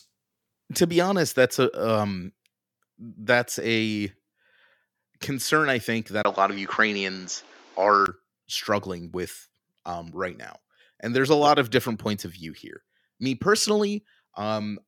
to be honest that's a um that's a concern I think that a lot of Ukrainians are struggling with um, right now. And there's a lot of different points of view here. Me personally, um,